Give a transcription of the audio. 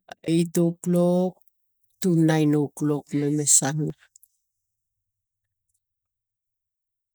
eight o clock to nine o clock mama